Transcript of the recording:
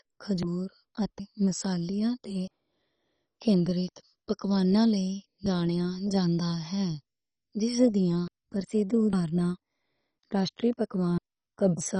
کھجور مصالحیاں تے مرکزیت پکواناں لئی جانے جانا ہے۔ جس دیاں پرسِدھ ادھارن قومی پکوان کبسا